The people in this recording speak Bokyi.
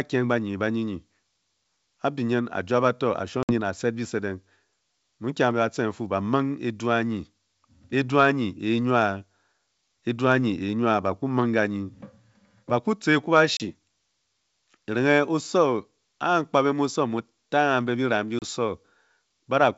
a-kying ba yinyin ba yinyin-a-biying a-joup bato a-shuan nyin a-sed be sedeng mmu kia kambe batce n-fu ba mung edu enyin. edu aryin e-muong ka nyin. ba kwu tce ekwabashi erenghe oso e-nkpambe mu oso mu o tanghe kambe bira mbi oso ba da